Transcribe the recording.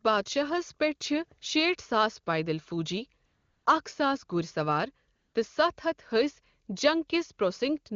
بادشاہس پٮ۪ٹھ چھِ شیٖٹھ ساس پیدل فوجی، اکھ ساس گُرۍ سوار، تہٕ ستھ ہتھ حٔسۍ'جنگ کِس پروسنکٹ'